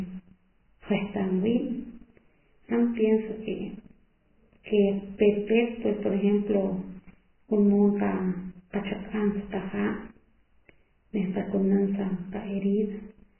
nsehtaam wiib' han pienso ke peet pet por ejemplo wula mood nqachaq'aab' sa qa haa' reh nqakunam sa qa herida